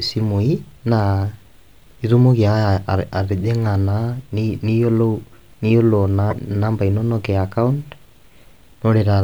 isimui naa itumoki ake atijing'a naa niyiolo inamba inonok e account. ore taata